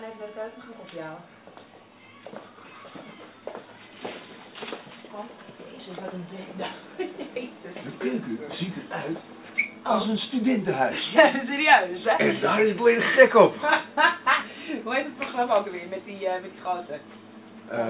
even naar de keuken, we gaan koffie halen. Jezus, wat een bende. Jezus. De keuken ziet eruit als een studentenhuis. Ja, serieus hè? En daar is volledig gek op. Hoe heet het programma ook weer met die, uh, met die gozer? Eh,